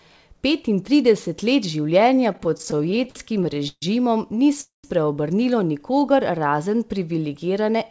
Petintrideset let življenja pod sovjetskim režimom ni spreobrnilo nikogar razen privilegirane